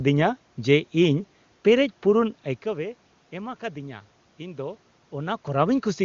ᱡᱮ ᱤᱧ ᱯᱮᱨᱮᱡ ᱯᱩᱨᱩᱱ ᱟᱹᱭᱠᱟᱹᱣᱮ ᱮᱢᱟᱠᱟᱫᱤᱧᱟ ᱾ ᱤᱧ ᱫᱚ ᱚᱱᱟ ᱠᱚᱨᱟᱣᱤᱧ